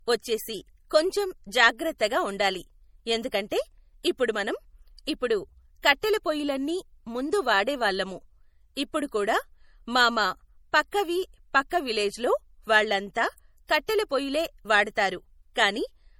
వచ్చేసి కొంచెం జాగ్రత్తగా వండాలి, ఎందుకంటే ఇప్పుడు మనం, ఇప్పుడు కట్టెల పొయ్యిలన్నీ ముందు వాడే వాళ్ళము, ఇప్పుడు కూడా మా మా పక్క వి పక్క విలేజ్లో వాళ్ళంతా కట్టెల పొయ్యిలే వాడుతారు కానీ